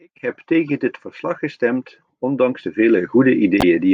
Ik heb tegen dit verslag gestemd ondanks de vele goede ideeën die